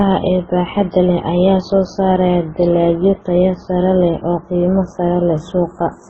ee baaxadda leh ayaa soo saaraya dalagyo tayo sare leh oo qiimo sare leh suuqa.